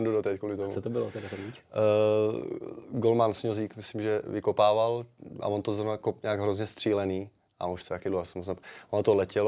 do teď kvůli tomu. A co to bylo teda ten uh, Golman Sňozík, myslím, že vykopával a on to zrovna kop nějak hrozně střílený a už to taky dlouho jsem Ono to letělo,